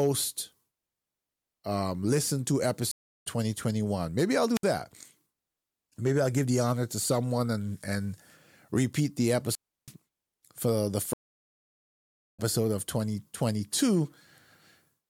most um, listened to episode 2021. Maybe I'll do that. Maybe I'll give the honor to someone and and repeat the episode for the first episode of 2022,